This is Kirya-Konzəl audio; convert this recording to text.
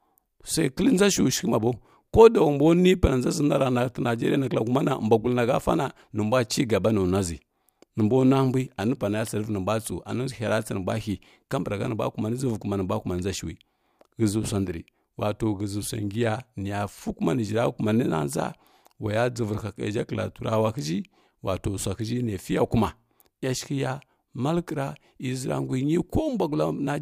swai kəllə ndʒa shəu səghə mabo ko da wo bwa nwi pana ndʒa ʒəna rana tə nigəria na bwa gull na ha fa na nə mbwa cigaba nə nwa ʒyna’ mbw nwa mbwai anə pa na va tsərə vi nə mbwa tsəu ana hyara tsə nə mbwa hy kaɓarka nə mbwa kuma nə dʒəvoi kuma na mbwa nə mbwa kumanin ndʒa shwi həʒʒə swa ndəghə wato həʒa swai ngi ya nə ya fi kuma ng ya məllə ta ndʒa nə ya wa ya dʒəvoi rə ha hə həʒhi wato swa həʒhi nə fiya kuna yashəghə ya mallə kəra, iy ʒəra ngwing ko